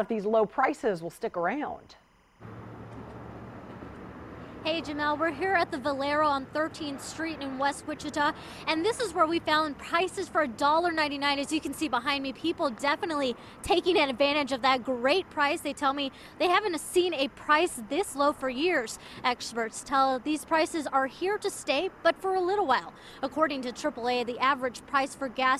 if these low prices will stick around. Hey, Jamel, we're here at the Valero on 13th Street in West Wichita, and this is where we found prices for $1.99. As you can see behind me, people definitely taking advantage of that great price. They tell me they haven't seen a price this low for years. Experts tell these prices are here to stay, but for a little while. According to AAA, the average price for gas